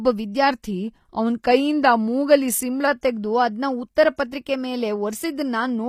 ಒಬ್ಬ ವಿದ್ಯಾರ್ಥಿ ಅವ್ನ್ ಕೈಯಿಂದ ಮೂಗಲ್ಲಿ ಸಿಂಬ್ಳ ತೆಗ್ದು ಅದ್ನ ಉತ್ತರ ಪತ್ರಿಕೆ ಮೇಲೆ ಒರ್ಸಿದ್ದನ್ನ